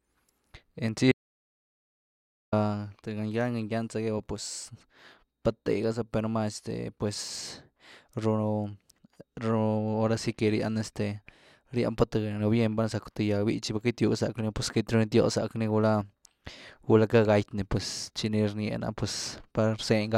En si th gal ngýan, gal ngýan za gebiw ah pz pat tegha za per numá este pues ahora si que rian este rián pa th nú bien, valna zacku th gyag bítchy val queity gitywg zacku ni, puës quity ru ni tióh zack ni gulá-gulá lacka gaty ni pues chi ni rniaa nare pues pat rzeny